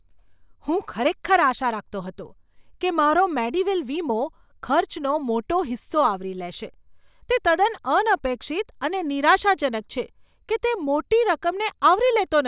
હું ખરેખર આશા રાખતો હતો કે મારો મેડીવેલ વીમો ખર્ચનો મોટો હિસ્સો આવરી લેશે. તે તદ્દન અનપેક્ષિત અને નિરાશાજનક છે કે તે મોટી રકમને આવરી લેતો